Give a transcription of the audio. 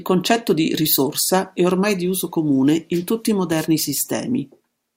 concetto di "risorsa" è ormai di uso comune in tutti i moderni sistemi.